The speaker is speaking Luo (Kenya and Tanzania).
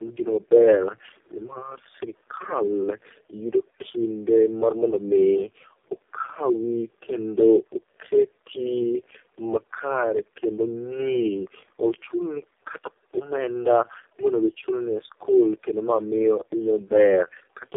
en gino maber, nimar sirikal yudo kinde mar mondo mi okawi kendo oketi makare. Kendo ng'iyi, ochulni kata omenda mondo mi ochulni e skul kendo ma miyo iwinjo maber. Kata